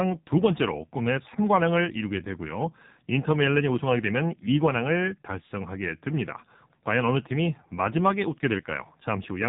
두 번째로 꿈의 3관왕을 이루게 되고요. 인터 밀란이 우승하게 되면 2관왕을 달성하게 됩니다. 과연 어느 팀이 마지막에 웃게 될까요? 잠시 후